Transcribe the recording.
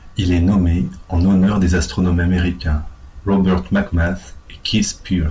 Il est nommé en honneur des astronomes américains Robert McMath et Keith Pierce.